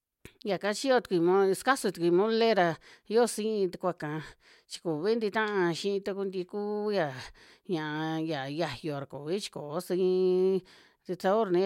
Yaka sichiyo tukui mol, sakasun tukui mole ra yoo siin tukua'ka, chi kuvi titaan xii taku ntikuuya ñia'a ya yiayua ra kuvi chi koo su iiin sabor nia